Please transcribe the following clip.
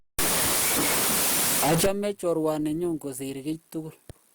achame choruet ni nyo kosir kiy tugul